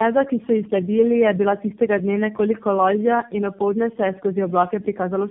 Steza, ki so ji sledili, je bila tistega dne nekoliko lažja in opoldne se je skozi oblake prikazalo